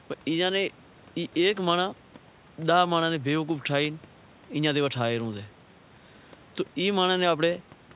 ایئاں ایک مانڑو داہ مانڑاں ناں بیوقوف ٹھائی ایئاں جیوو ٹھائی زاسے تو ای مانڑاں ناں آپاں نیں